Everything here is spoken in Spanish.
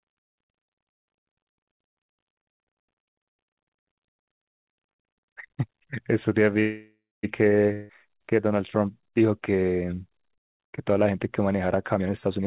Estos días vi que, que Donald Trump dijo que, que toda la gente que manejara camión en Estados Unidos